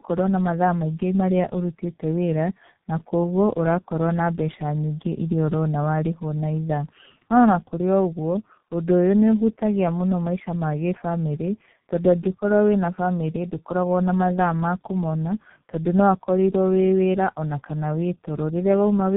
na mathaa maingĩ marĩa ũrutĩte wĩra, na kũguo, ũrakorwo na mbeca nyingĩ irĩa ũrona warĩhwo na ithaa. No ona kũrĩ o ũguo, ũndũ ũyũ nĩ ũhutagia mũno maica ma gĩbamĩrĩ, tondũ angĩkorwo wĩna bamĩrĩ ndũkoragwo na mathaa ma kũmona tondũ no akorirwo wĩ wĩra ona kana wĩ toro. Rĩrĩa wauma